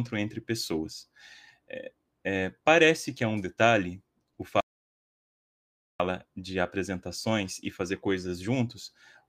entre pessoas. É, é, parece que é um detalhe o fato sala de apresentações e fazer coisas juntos,